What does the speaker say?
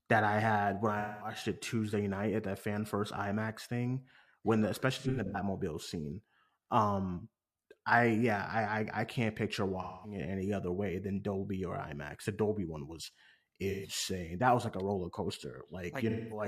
that I had when I watched it Tuesday night at that fan first IMAX thing, when the, especially when the Batmobile scene. Um, I yeah, I, I, I can't picture watching it any other way than Dolby or IMAX. The Dolby one was insane. That was like a roller coaster. Like, like you